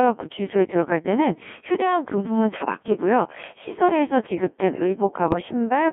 구치소에 들어갈 때는 휴대한 금품은 다 맡기고요. 시설에서 지급된 의복하고 신발,